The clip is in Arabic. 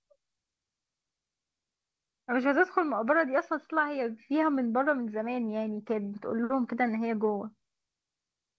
أنا مش عايزة ادخل المقبرة دي اصلا تطلع هي فيها من بره من زمان يعني كانت بتقول لهم كده ان هي جوه